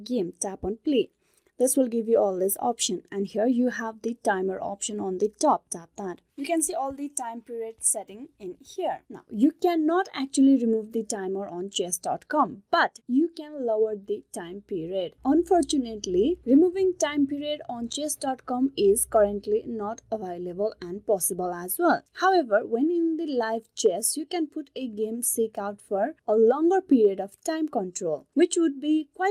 game tap on play this will give you all this option and here you have the timer option on the top tap that you can see all the time period setting in here now you cannot actually remove the timer on chess.com but you can lower the time period unfortunately removing time period on chess.com is currently not available and possible as well however when in the live chess you can put a game seek out for a longer period of time control which would be quite